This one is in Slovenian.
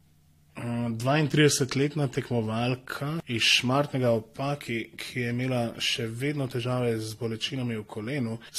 Dvaintridesetletna tekmovalka iz Šmartnega ob Paki, ki je imela še vedno težave z bolečinami v kolenu,